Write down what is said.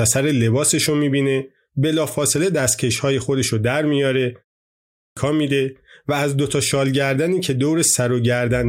لباسش رو میبینه بلافاصله دستکش های خودش رو در میاره جسیکا میده و از دوتا شالگردنی که دور سر و گردن